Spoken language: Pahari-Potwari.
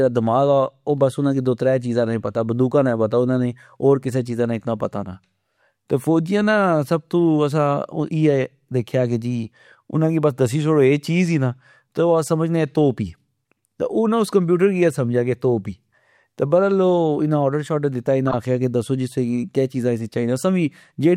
جیڑا دماغ آ ،او بس انا کی دو ترہ چیزا نا پتا بندوکا نا پتا انا نی اور کسہ چیزہ پتا نا ۔تہ فوجیا نا سب تو اسا اییہ دیکھیا جی انا کی بس دسی چھوڑو اے چیز ای نا تہ او سمجنے اے توپ ای۔ تہ انا اس کمپیوٹر کی اے سمجیا کہ توپ ای ۔برل انا اوڈر شاڈر دتا جی دسو کہ چیزاں چائی نیا اسا وی